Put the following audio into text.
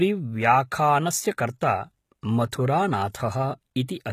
माथुरिव्याखानस्य कर्ता मथुरानाथः इति